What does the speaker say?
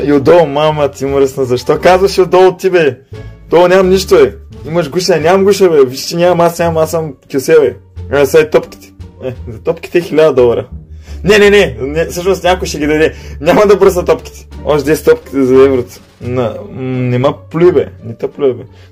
И отдолу, мама ти мръсна. Защо казваш отдолу ти, бе? Долу нямам нищо, бе. Имаш гуша, нямам гуша, бе. Виж, че нямам, аз нямам, аз съм кюсе, бе. А, сега е топките. Е, за топките е 1000 долара. Не, не, не, не, всъщност някой ще ги даде. Няма да бръса топките. Още 10 топките за еврото. На, не ма плюй, бе. Не те плюй, бе.